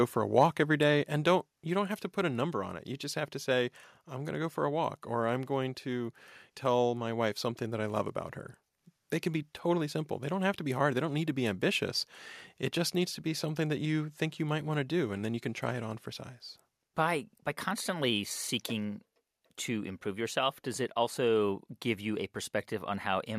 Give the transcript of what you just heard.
for a walk every day. And don't, you don't have to put a number on it. You just have to say, I'm going to go for a walk, or I'm going to tell my wife something that I love about her. They can be totally simple. They don't have to be hard. They don't need to be ambitious. It just needs to be something that you think you might want to do, and then you can try it on for size by by constantly seeking to improve yourself, does it also give you a perspective on how